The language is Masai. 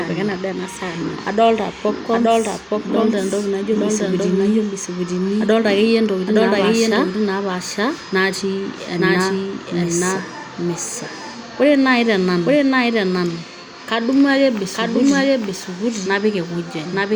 natipika ena daa ena sahani adolta popcorns adolta entoki nijo imbiskutini adolta akeyie intokitig napaasha natii ena misa ore naaji tenanu kadumu ake bisukuti napik